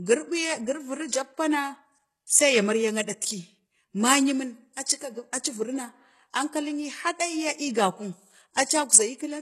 gurbi ye giviri, jappana, sai ma meiyak adatki mayimin aci kaga aci viri na ankalini haɗi ya, gaku, acakzayi